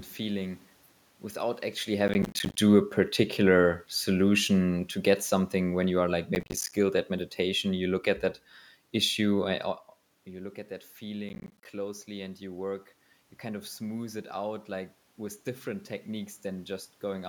feeling without actually having to do a particular solution to get something when you are like maybe skilled at meditation. You look at that issue, uh, uh, you look at that feeling closely and you work, you kind of smooth it out like with different techniques than just going